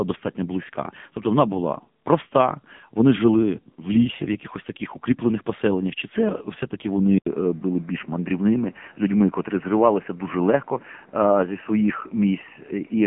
достатньо близька. Тобто вона була проста. Вони жили в лісі, в якихось таких укріплених поселеннях. Чи це все-таки вони е, були більш мандрівними людьми, котрі зривалися дуже легко е, зі своїх місць? І